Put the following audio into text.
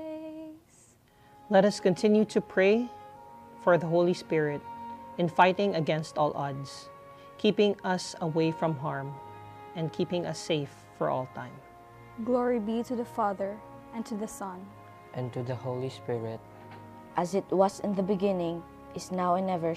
Let us continue to pray for the Holy Spirit in fighting against all odds, keeping us away from harm, and keeping us safe for all time. Glory be to the Father, and to the Son, and to the Holy Spirit, as it was in the beginning, is now and ever